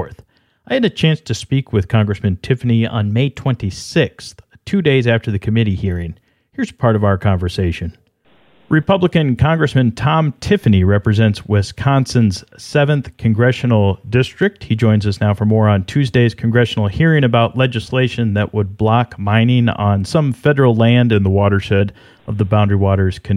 I had a chance to speak with Congressman Tiffany on May 26th, two days after the committee hearing. Here's part of our conversation. Republican Congressman Tom Tiffany represents Wisconsin's 7th Congressional District. He joins us now for more on Tuesday's congressional hearing about legislation that would block mining on some federal land in the watershed of the Boundary Waters